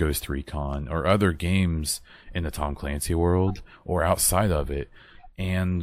Ghost Recon or other games in the Tom Clancy world or outside of it and